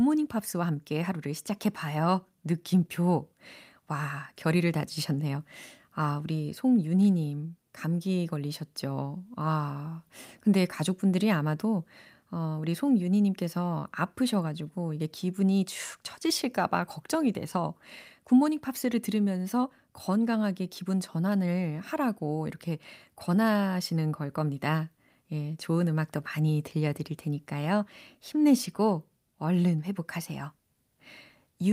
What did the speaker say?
굿모닝 팝스와 함께 하루를 시작해봐요. 느낌표. 와, 결의를 다지셨네요. 아, 우리 송윤희님, 감기 걸리셨죠. 아, 근데 가족분들이 아마도, 어, 우리 송윤희님께서 아프셔가지고 이게 기분이 축 처지실까봐 걱정이 돼서 굿모닝 팝스를 들으면서 건강하게 기분 전환을 하라고 이렇게 권하시는 걸 겁니다. 예, 좋은 음악도 많이 들려드릴 테니까요. 힘내시고 얼른 회복하세요.